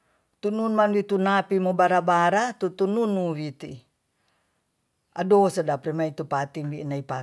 tununman witunapi mobara-bara tutununu witi ado sedap remai tupati binai pa